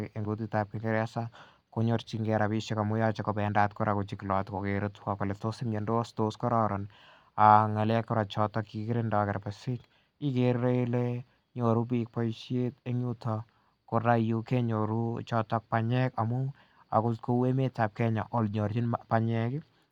konyorchike rabisiek amuun yache kobendat kochikilate kokere kole ng'alek kora ikere Ile nyoru bik baishet kora yu kenyoru yoton banyek amuun uu emeetab Kenya banyek ih ,